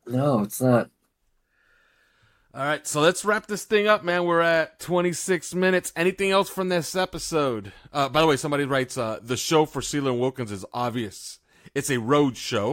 No, it's not. All right, so let's wrap this thing up, man. We're at 26 minutes. Anything else from this episode? Uh, by the way, somebody writes uh, the show for Sieler and Wilkins is obvious. It's a road show.